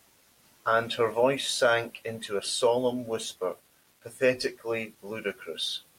And her voice sank into a solemn whisper, pathetically ludicrous.